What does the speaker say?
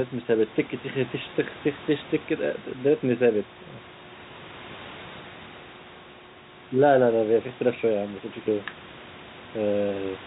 رتم ثابت تك تخ تش تخ تخ تش تك كده، ده رتم ثابت لا لا لا بيبقى في اختلاف شوية يا عم ما تقولش كده آه